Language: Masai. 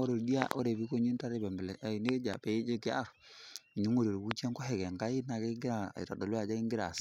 ore oldia, ore pee epuonu intare aiko neija nikijoki um, neingorie olkuchi enkoshoke enkai naa kegira aitodolu ajo kingira